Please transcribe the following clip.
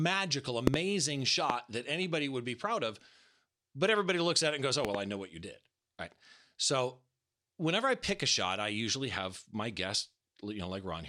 magical, amazing shot that anybody would be proud of, but everybody looks at it and goes, oh, well, I know what you did, right? So whenever I pick a shot, I usually have my guest, you know, like Ron